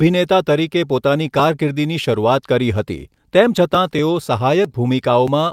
અભિનેતા તરીકે પોતાની કારકિર્દીની શરૂઆત કરી હતી, તેમ છતાં તેઓ સહાયક ભૂમિકાઓમાં